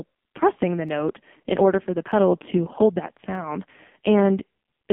pressing the note in order for the pedal to hold that sound. And